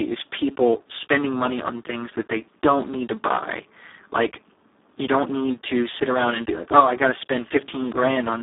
is people spending money on things that they don't need to buy. Like, you don't need to sit around and be like, oh, I got to spend 15 grand on